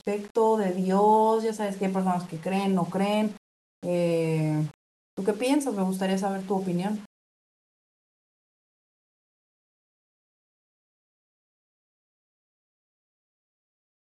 respecto de Dios. Ya sabes que hay personas que creen, no creen. Eh, ¿tú qué piensas? Me gustaría saber tu opinión.